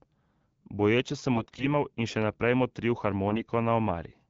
Boječe sem odkimal in še naprej motril harmoniko na omari.